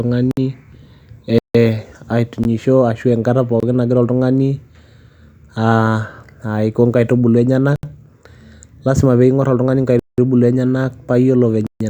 oltung'ani ee aitunyisho ashu enkata pookin nagira oltung'ani aa aiko inkaitubulu enyenak. lazima peyie iing'or oltung'ani nkaitubulu enyenak paa iyiolo venye